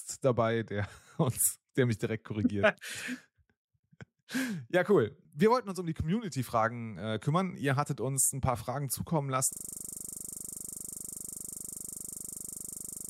dabei, der uns, der mich direkt korrigiert. Ja, cool. Wir wollten uns um die Community-Fragen äh, kümmern. Ihr hattet uns ein paar Fragen zukommen lassen, wollen